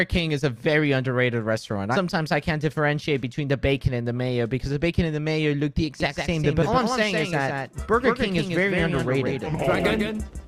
King is a very underrated restaurant. Sometimes I can't differentiate between the bacon and the mayo because the bacon and the mayo look the exact same. But all I'm saying is that Burger King is very underrated. Dragon?